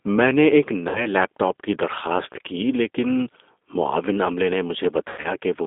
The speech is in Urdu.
میں نے ایک نئے لیپ ٹاپ کی درخواست کی لیکن معاون عملے نے مجھے بتایا کہ وہ